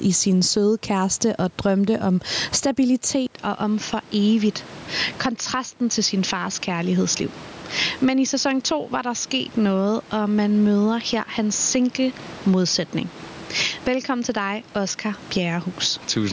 i sin søde kæreste og drømte om stabilitet og om for evigt. Kontrasten til sin fars kærlighedsliv. Men i sæson 2 var der sket noget, og man møder her hans single modsætning. Velkommen til dig, Oscar Bjerrehus. Tusind